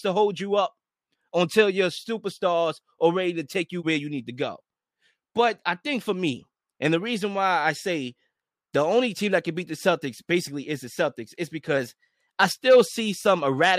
to hold you up until your superstars are ready to take you where you need to go. But I think for me, and the reason why I say the only team that can beat the Celtics basically is the Celtics is because I still see some erraticness